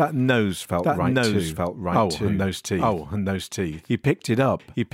That nose felt right too. Oh, and those teeth. He